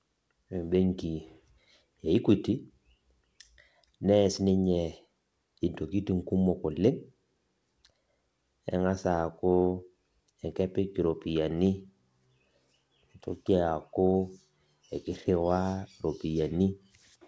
ebenki e Equity, nees ninye intokiting kumok oleng, eng'asa aku ekepik iropiyiani, nitoki aku ekirriwaa iropiyiani,